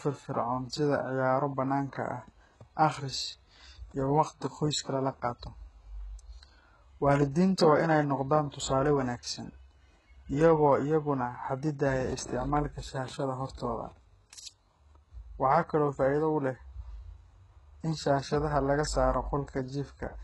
firfircoun, sidha ciyaro bananka ah, aqris iyo wagti qoyska lalaqato, walidinta wa inay nogdan tusale wanagsan, iyago iyaguna xadidaya isticmalka shashada xortoda, waxa kale oo faida uleh, in shashadaxa lagasaro golka jifka,